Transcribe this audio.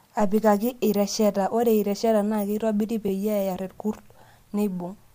Apikakii iresheta; Ore iresheta naa keitobiri peyie eyar irkurt neibung.